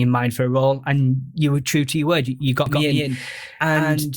in mind for a role, and you were true to your word. You got me in. And